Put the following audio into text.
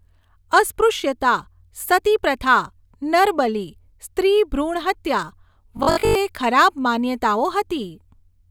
અસ્પૃશ્યતા, સતીપ્રથા, નરબલી, સ્ત્રી ભૃણહત્યા, વગેરે ખરાબ માન્યતાઓ હતી.